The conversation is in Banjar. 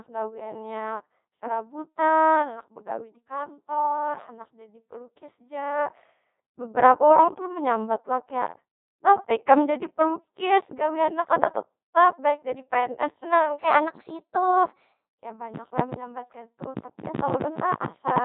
gawiannya serabutan, handak begawi di kantor, handak jadi pelukis ja. Beberapa urang tu menyambat lah kaya, behapa ikam jadi pelukis? Gawiannya kada tetap, baik jadi pns tu nah, kaya anak si ituh. Ya banyak lah nang menyambat kaytu. Tapi asa ulun lo, asal